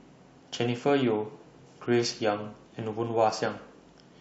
Jennifer Yeo Grace Young and Woon Wah Siang